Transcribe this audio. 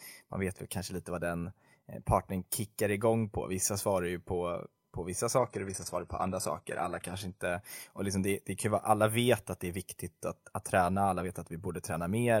man vet väl kanske lite vad den eh, partnern kickar igång på. Vissa svarar ju på på vissa saker och vissa svarar på andra saker. Alla kanske inte, och liksom det, det kan vara, alla vet att det är viktigt att, att träna, alla vet att vi borde träna mer